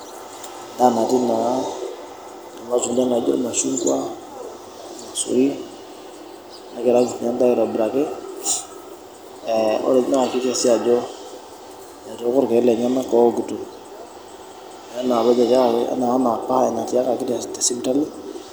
,alo ianguraki irmashungwa ,irmaisurin ,nayieraki siininye endaa aitobiraki ,naiakikisha ajo etooko irkeek lenyenak oowokito ena apa embae natiakaki tesipitali